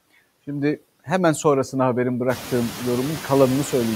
Şimdi hemen sonrasına haberin bıraktığım yorumun kalanını söyleyeyim